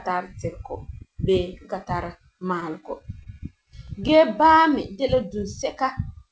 tari tɛbegɔ bee ka tara maalegɔ. Gee baa me de la dunsɛka